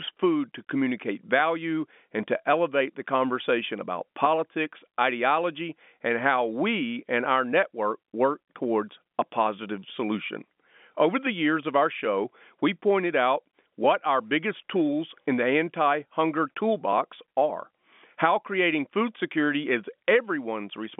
food to communicate value and to elevate the conversation about politics, ideology, and how we and our network work towards a positive solution. Over the years of our show, we pointed out what our biggest tools in the anti hunger toolbox are, how creating food security is everyone's